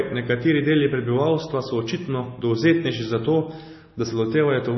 nekateri deli prebivalstva so očitno dovzetnejši za to, da se lotevajo